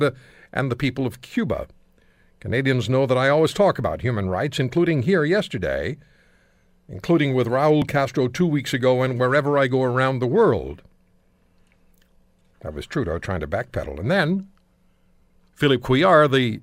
and the people of Cuba. Canadians know that I always talk about human rights, including here yesterday, including with Raul Castro two weeks ago and wherever I go around the world. That was Trudeau trying to backpedal. And then Philippe Couillard, the